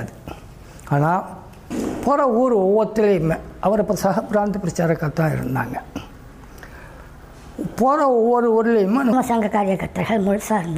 ஆனால் போகிற ஊர் ஒவ்வொருத்தரையுமே அவர் இப்போ சக பிராந்த பிரச்சாரக்கத்தான் இருந்தாங்க போகிற ஒவ்வொரு ஊர்லேயுமே நம்ம சங்க காரியக்கர்த்தர்கள் முழுசாக இருந்தோம்